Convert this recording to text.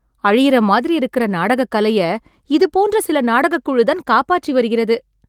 அழிற மாதிரி இருக்கிற நாடக கலைய இது போன்ற சில நாடகக் குழுதான் காப்பாற்றி வருகிறது